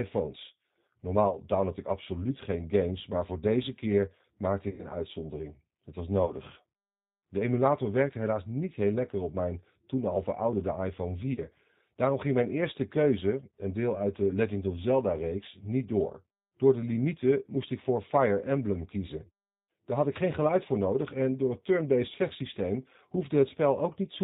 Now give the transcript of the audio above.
iPhones. Normaal download ik absoluut geen games, maar voor deze keer maakte ik uitzondering. Het was nodig. De emulator werkte helaas niet heel lekker op mijn toen al verouderde iPhone 4, Daarom ging mijn eerste keuze, een deel uit de Legend of Zelda-reeks, niet door. Door de limieten moest ik voor Fire Emblem kiezen. Daar had ik geen geluid voor nodig en door het turn-based vechtsysteem hoefde het spel ook niet